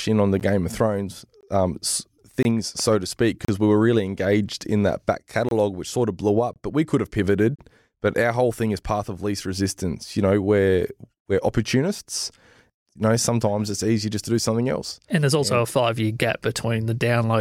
in on the Game of Thrones um, s- things, so to speak, because we were really engaged in that back catalogue, which sort of blew up, but we could have pivoted. But our whole thing is path of least resistance. You know, we're, we're opportunists. You know, sometimes it's easier just to do something else. And there's also yeah. a five year gap between the download